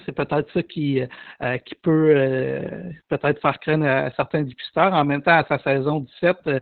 C'est peut-être ça qui, euh, peut euh, peut-être faire craindre à certains dépisteurs. En même temps, à sa saison 17, euh,